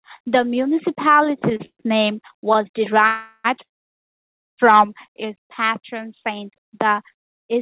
The municipality's name was derived from its patron saint, the